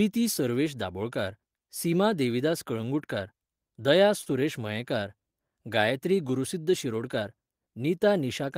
Priti Sarvesh Dabolkar, Seema Devidas Kalangutkar, Daya Suresh Mayekar, Gayatri Gurusidd Shirodkar, Nita Nishakant